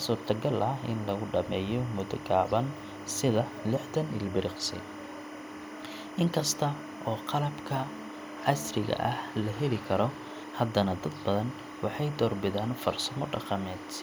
suurtagal ah in lagu dhammeeyo muddo gaaban sida lixdan ilbiriqsi. Inkasta oo qalabka casriga ah la heli karo, haddana dad badan waxay doorbidaan farsamo dhaqameed si